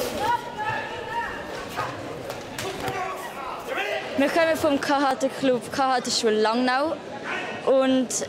Wir kommen vom Karate Club Karate Schule Langnau und